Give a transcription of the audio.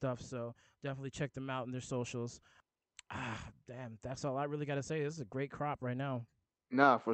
stuff. So definitely check them out in their socials. Ah, damn, that's all I really got to say. This is a great crop right now. Nah, for